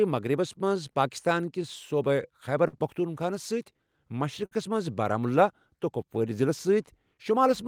مَغربس مَنٛز پٲکِستانکس صوٗبہٕ خیبر پختونخواس سۭتۍ، مشرقس منٛز بارہ ملہ تہٕ کۄپوور ضِلس سٍتۍ، شمالس